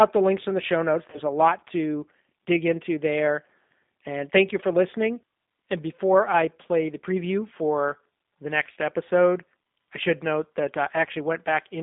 out the links in the show notes. There's a lot to dig into there. And thank you for listening. And before I play the preview for the next episode, I should note that I actually went back into